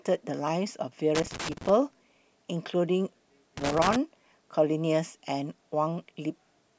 The Lives of various People including Vernon Cornelius and Wong Lip